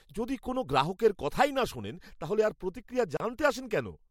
যদি কোনও গ্রাহকের কথাই না শোনেন, তাহলে আর প্রতিক্রিয়া জানতে আসেন কেন?